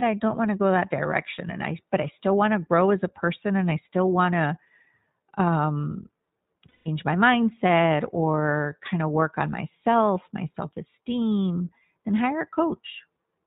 I don't want to go that direction and I but I still want to grow as a person and I still want to um change my mindset or kind of work on myself, my self-esteem, then hire a coach.